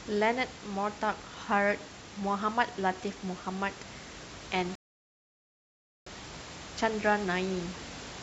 Leonard Montague Harrod Mohamed Latiff Mohamed and Chandran Nair